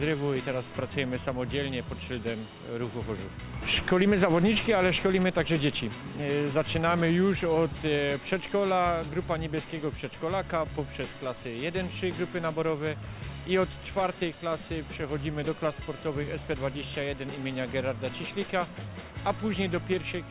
zrywu i teraz pracujemy samodzielnie pod szyldem Rufu Chorzów. Szkolimy zawodniczki, ale szkolimy także dzieci. E, zaczynamy już od e, przedszkola, grupa niebieskiego przedszkolaka, poprzez klasy 1-3 grupy naborowe i od czwartej klasy przechodzimy do klas sportowych SP21 imienia Gerarda Ciślika, a później do pierwszej